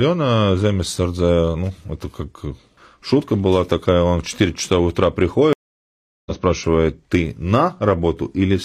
батальона Земес Сардзе, ну, это как шутка была такая, он в 4 часа утра приходит, спрашивает, ты на работу или